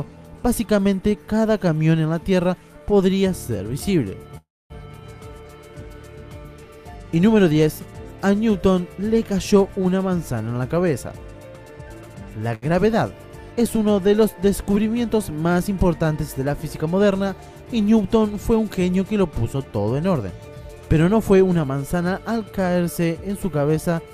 básicamente cada camión en la Tierra podría ser visible. Y número 10. A Newton le cayó una manzana en la cabeza. La gravedad es uno de los descubrimientos más importantes de la física moderna y Newton fue un genio que lo puso todo en orden pero no fue una manzana al caerse en su cabeza